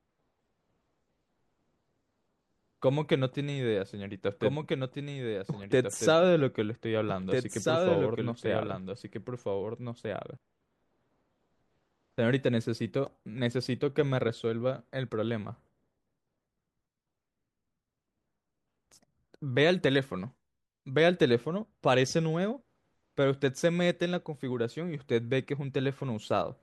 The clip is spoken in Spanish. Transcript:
¿Cómo que no tiene idea, señorita? Usted, usted sabe de lo que le estoy hablando, así que por favor no se haga. Señorita, necesito, necesito que me resuelva el problema. Vea el teléfono. Vea el teléfono, parece nuevo, pero usted se mete en la configuración y usted ve que es un teléfono usado.